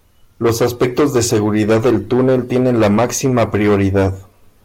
Los aspectos de seguridad del túnel tienen la máxima prioridad.